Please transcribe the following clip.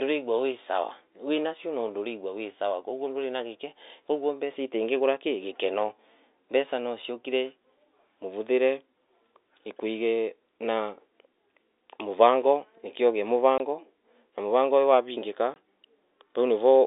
nduraigwa wi sawa. Winacio no nduregwa wi sawa. kaguo nduri na gikekoguo mbeca icio itingigura gikeno. Mbeca nwaciukire muvuthire ikwige na muvange. nikio ugie muvango. na muvango uyu wavingika vau nivo